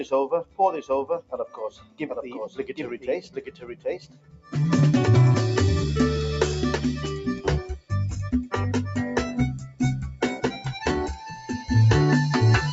pour this over and of course give it the obligatory taste.